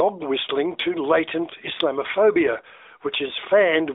whistling to latent Islamophobia, which is fanned